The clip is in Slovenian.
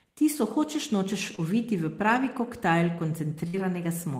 Ti so hočeš nočeš oviti v pravi koktajl koncentriranega